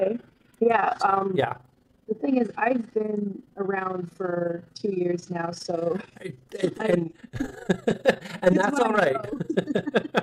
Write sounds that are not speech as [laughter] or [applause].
Yeah. So, um, yeah. The thing is, I've been around for two years now, so I, I, and [laughs] and that's all right.